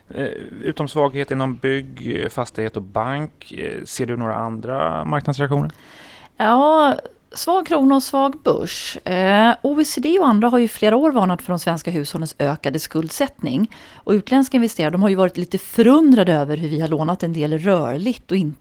Eh, utom svaghet inom bygg, eh, fastighet och bank, eh, ser du några andra marknadsreaktioner? Ja, svag krona och svag börs. OECD och andra har ju flera år varnat för de svenska hushållens ökade skuldsättning. Och utländska investerare de har ju varit lite förundrade över hur vi har lånat en del rörligt och inte